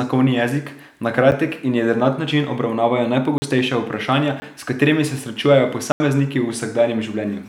znakovni jezik na kratek in jedrnat način obravnavajo najpogostejša vprašanja, s katerimi se srečujejo posamezniki v vsakdanjem življenju.